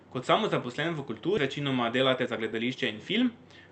Kot samozaposlen v kulturi večinoma delate za gledališče in film,